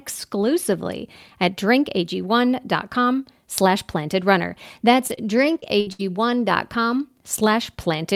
exclusively at Drink drinkag1.com slash plantedrunner. That's drinkag1.com slash plantedrunner.